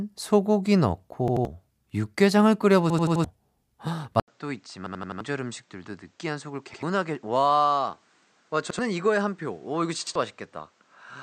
소고기 넣고 육개장을 끓여보세요. 맛도 있지만 명절 음식들도 느끼한 속을 개운하게 와. 와 저는 이거에 한 표. 오 이거 진짜 맛있겠다.